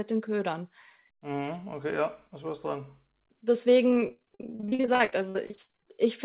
mit den Ködern. Mhm, okay, ja, das war's dran deswegen, wie gesagt, also ich, ich